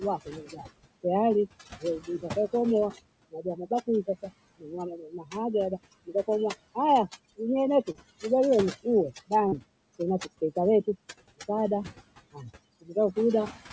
wako na ugai, tayari utakaokomoa nabeba mabakuli sasa na hadada ntakoma huu ni wa moto ugai wenu huo ndani, sema sitikeka letu tekada, aya kibidankuda